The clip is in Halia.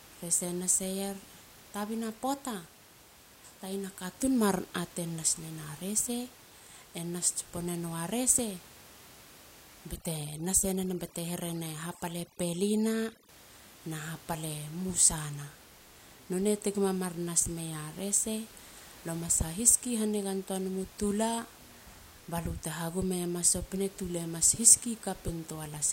naseier. tabina poata. taina katun maron atein nas nena rese. e nas tsponenowa rese bate nasenen bate herene hapale pelina na hapale musana. Nonei tegi ma mar nas meiena rese. lo mas hahiski hanigantua nema tula balute hagumeiema sosopene. tule mas hiski kapintuana.